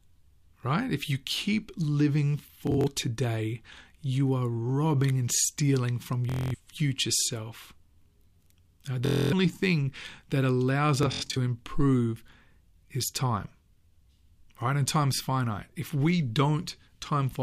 Right? If you keep living for today, you are robbing and stealing from your future self. Now, the only thing that allows us to improve is time. Right? And time's finite. If we don't time for